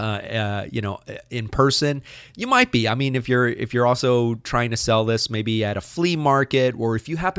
uh, you know uh, in person you might be i mean if you're if you're also trying to sell this maybe at a flea market or if you happen